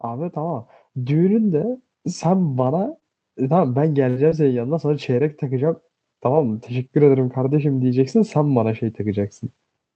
abi tamam düğününde sen bana e, tamam ben geleceğim senin yanına sana çeyrek takacağım. Tamam mı? Teşekkür ederim kardeşim diyeceksin. Sen bana şey takacaksın.